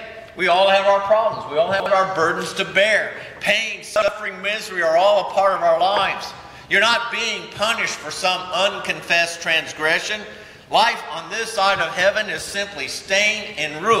We all have our problems, we all have our burdens to bear. Pain, suffering, misery are all a part of our lives. You're not being punished for some unconfessed transgression. Life on this side of heaven is simply stained and